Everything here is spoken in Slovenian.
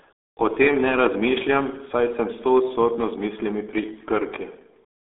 O tem ne razmišljam, saj sem stoodstotno z mislimi pri Krki.